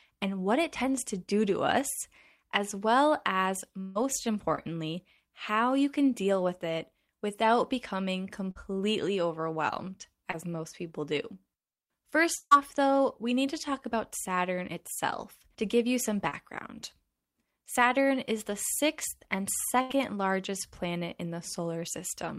and what it tends to do to us, as well as, most importantly, how you can deal with it without becoming completely overwhelmed, as most people do. First off, though, we need to talk about Saturn itself to give you some background. Saturn is the sixth and second largest planet in the solar system,